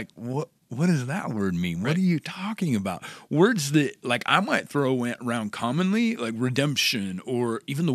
like, what? What does that word mean? What right. are you talking about? Words that, like, I might throw around commonly, like redemption or even the